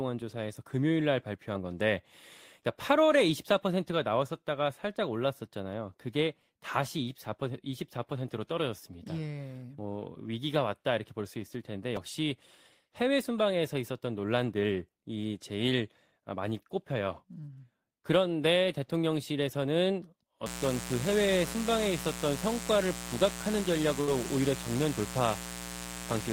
동안 조사해서 금요일 날 발표한 건데 그러니까 8월에 24%가 나왔었다가 살짝 올랐었잖아요. 그게 다시 24%, 24%로 떨어졌습니다. 예. 뭐 위기가 왔다 이렇게 볼 수 있을 텐데 역시 해외 순방에서 있었던 논란들이 제일 많이 꼽혀요. 음. 그런데 대통령실에서는 어떤 그 해외 순방에 있었던 성과를 부각하는 전략으로 오히려 정면 돌파 방식을 취하고